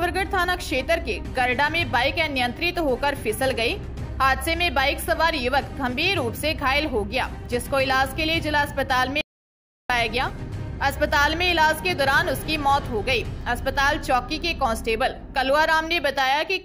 भवरगढ़ थाना क्षेत्र के गरडा में बाइक अनियंत्रित होकर फिसल गई हादसे में बाइक सवार युवक गंभीर रूप से घायल हो गया जिसको इलाज के लिए जिला अस्पताल में करवाया गया अस्पताल में इलाज के दौरान उसकी मौत हो गई। अस्पताल चौकी के कांस्टेबल कलुआ राम ने बताया कि